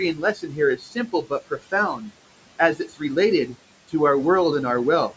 and lesson here is simple but profound, as it's related to our world and our wealth.